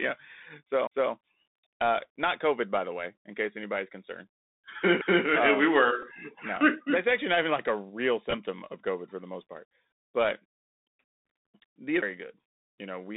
Yeah. So uh not COVID, by the way, in case anybody's concerned. um, we were. no. That's actually not even like a real symptom of COVID for the most part. But the very good. You know, we